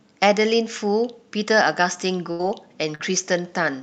Adeline Foo Peter Augustine Goh and Kirsten Tan